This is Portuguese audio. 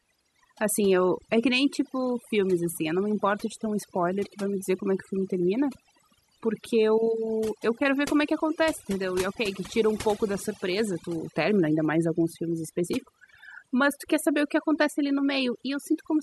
Assim, eu. É que nem tipo filmes, assim. Eu não me importo de ter um spoiler que vai me dizer como é que o filme termina. Porque eu, eu quero ver como é que acontece, entendeu? E ok, que tira um pouco da surpresa, tu termina, ainda mais alguns filmes específicos. Mas tu quer saber o que acontece ali no meio. E eu sinto como